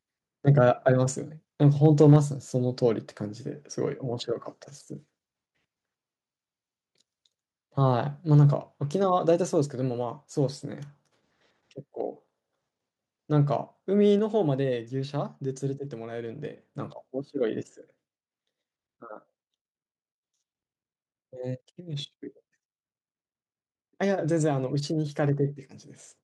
なんかありますよね。なんか本当まさにその通りって感じですごい面白かったです。はい。まあなんか沖縄大体そうですけどもまあそうですね。結構なんか海の方まで牛舎で連れてってもらえるんでなんか面白いですよね。はいえー九州。あ、いや全然あの牛に惹かれてって感じです。